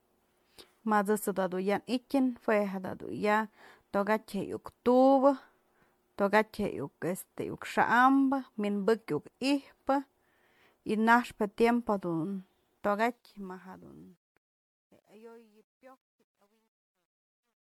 Ma ëjt's dun ya ityë jue da dun ya, tokatyë je iukë tubë, tokatyë je iukë este iukë xa'ambë, wi'inbëkyë iukë ijpë y naxpë je tiempo jedun tokatyë ma jadun je ayo'oy pyojën y awynkë je t'siadyuy.